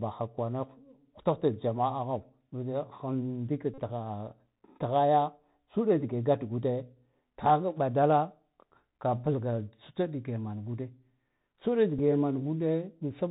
baha kwarane huta huta jama'a ho nuve ha ndik thayya tsa uɗa doge gatgude thaha ɓadala ka palga tsitsaud dige mangude tsa uɗa dige mangude giɗa